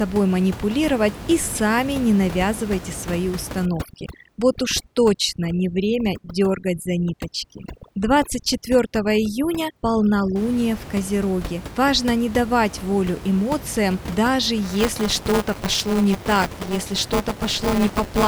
собой манипулировать и сами не навязывайте свои установки. Вот уж точно не время дергать за ниточки. 24 июня – полнолуние в Козероге. Важно не давать волю эмоциям, даже если что-то пошло не так, если что-то пошло не по